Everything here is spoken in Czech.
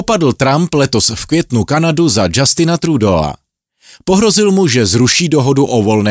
popadl Trump letos v květnu Kanadu za Justina Trudeau. Pohrozil mu, že zruší dohodu o volném